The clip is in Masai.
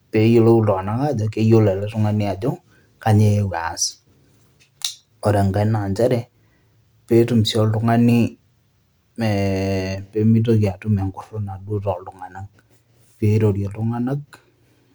peyiolou iltung'anak aajo keyiolo ele tung'ani ajo kanyoo eewuo aas ore enkae nanchere petum sii oltung'ani meh pemitoki atum enkurruna duo toltung'anak pirorie iltung'anak